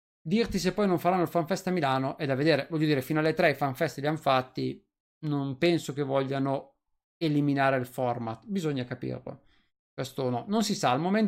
dirti se poi non faranno il fanfest a Milano è da vedere. Voglio dire, fino alle 3 i fanfest li hanno fatti, non penso che vogliano eliminare il format, bisogna capirlo. Questo no, non si sa, al momento